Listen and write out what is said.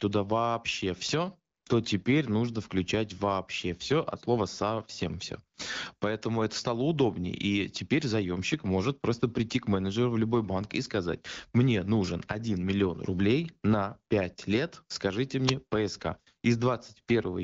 туда вообще все, то теперь нужно включать вообще все от слова совсем все. Поэтому это стало удобнее. И теперь заемщик может просто прийти к менеджеру в любой банк и сказать, мне нужен 1 миллион рублей на 5 лет, скажите мне ПСК и с 21